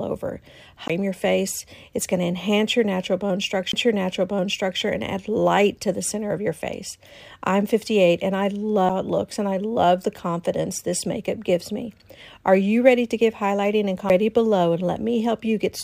over. frame your face. It's going to enhance your natural bone structure and add light to the center of your face. I'm 58 and I love how it looks and I love the confidence this makeup gives me. Are you ready to give highlighting and ready below and let me help you get